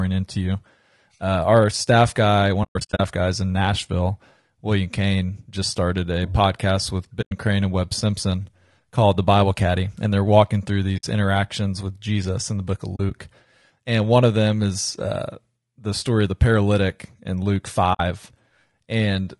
into you uh, our staff guy one of our staff guys in nashville william kane just started a podcast with ben crane and webb simpson called the Bible Caddy, and they're walking through these interactions with Jesus in the book of Luke. And one of them is uh, the story of the paralytic in Luke 5. And